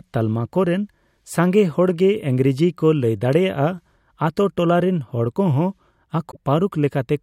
ᱛᱟᱞᱢᱟ ᱠᱚᱨᱮᱱ ᱥᱟᱸᱜᱮ ᱦᱚᱲ ᱜᱮ ᱤᱝᱨᱮᱡᱤ ᱠᱚ ᱞᱟᱹᱭ ᱫᱟᱲᱮᱭᱟᱜᱼᱟ; ᱟᱛᱳ ᱴᱚᱞᱟ ᱨᱮᱱ ᱦᱚᱲ ᱠᱚᱦᱚᱸ ᱟᱠᱚᱣᱟᱜ ᱯᱟᱹᱨᱩᱠᱷ ᱞᱮᱠᱟᱛᱮᱠᱚ